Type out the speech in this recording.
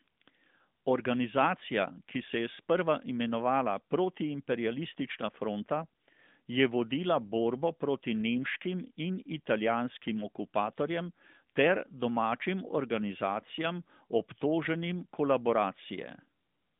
Organizacija, ki se je sprva imenovala Protiimperialistična fronta, je vodila borbo proti nemškim in italijanskim okupatorjem ter domačim organizacijam, obtoženim kolaboracije.